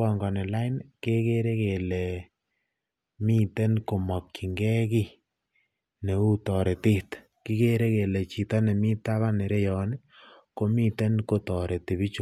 bongoni lain kekere kelee miten komokying'e kii neuu toretet, kikere kelee Chito nemii taban Ireton komiten kotoreti bichu